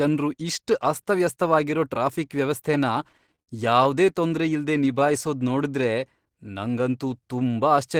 ಜನ್ರು ಇಷ್ಟ್ ಅಸ್ತವ್ಯಸ್ತವಾಗಿರೋ ಟ್ರಾಫಿಕ್ ವ್ಯವಸ್ಥೆನ ಯಾವ್ದೇ ತೊಂದ್ರೆಯಿಲ್ದೇ ನಿಭಾಯ್ಸೋದ್ ನೋಡಿದ್ರೆ ನಂಗಂತೂ ತುಂಬಾ ಆಶ್ಚರ್ಯ